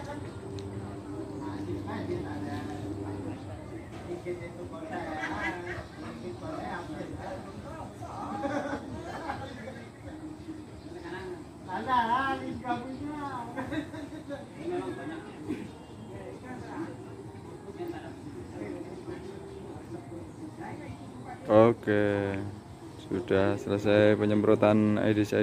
Oke, sudah selesai penyemprotan Aedes